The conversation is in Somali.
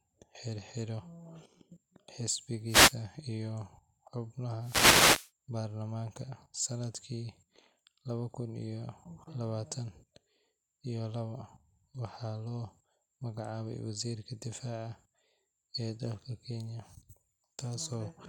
xiriir la leh xisbigiisa uu si cad uga dhex muuqday, iyo saameynta uu ku lahaa baarlamaanka. Sanadkii 2022 waxaa loo magacaabay Wasiirka Difaaca ee dalka Kenya, taas oo